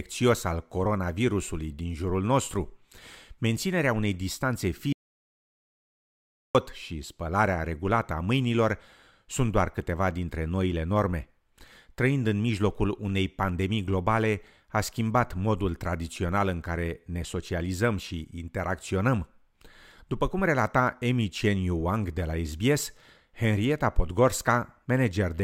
infecțios al coronavirusului din jurul nostru. Menținerea unei distanțe fizice, cot și spălarea regulată a mâinilor sunt doar câteva dintre noile norme. Trăind în mijlocul unei pandemii globale, a schimbat modul tradițional în care ne socializăm și interacționăm. După cum relata Emi Chen Yu Wang de la SBS, Henrietta Podgorska, manager